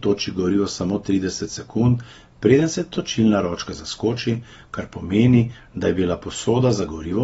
toči gorivo samo trideset sekund, preden se točilna ročka zaskoči, kar pomeni, da je bila posoda za gorivo